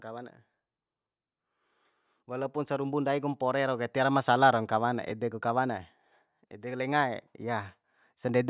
kawana e walaupun sarumbu ndai kum mpore rau ke tiara masalah raun kawan e ede ku kawan e ede ku lenga e sandede